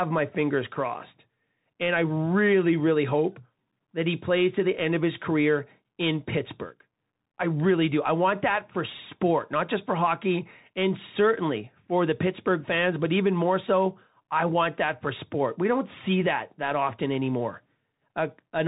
my fingers crossed. And I really, really hope that he plays to the end of his career in Pittsburgh. I really do. I want that for sport, not just for hockey, and certainly for the Pittsburgh fans, but even more so, I want that for sport. We don't see that that often anymore. A, an